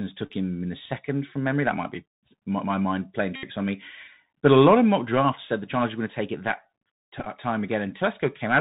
took him in the second from memory. That might be my, my mind playing tricks on me. But a lot of mock drafts said the Chargers were going to take it that t- time again. And Telesco came out